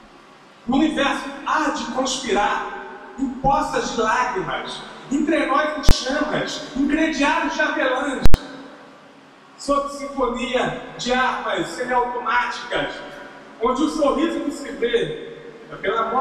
O universo há de conspirar em poças de lágrimas nós em chamas, encrediados de avelãs, sob sinfonia de armas semiautomáticas, onde o sorriso que se vê é pela